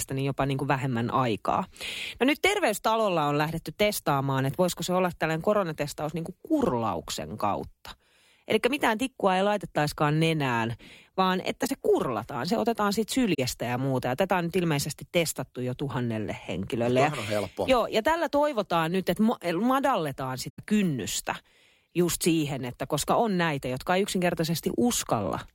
jopa niin kuin vähemmän aikaa. No nyt terveystalolla on lähdetty testaamaan, että voisiko se olla tällainen koronatestaus niin kuin kurlaa kurlauksen kautta. Eli mitään tikkua ei laitettaiskaan nenään, vaan että se kurlataan. Se otetaan siitä syljestä ja muuta. Ja tätä on nyt ilmeisesti testattu jo tuhannelle henkilölle. Ja, helppo. Joo, ja tällä toivotaan nyt, että eh, madalletaan sitä kynnystä just siihen, että koska on näitä, jotka ei yksinkertaisesti uskalla